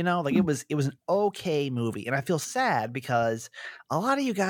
know, like it mm. was it was an okay movie. And I feel sad because a lot of you guys